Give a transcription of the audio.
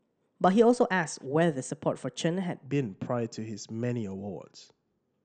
but he also asks where the support for Chen had been prior to his many awards